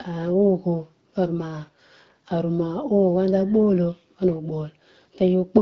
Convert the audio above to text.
olo ana tabool olo pana obool oteny,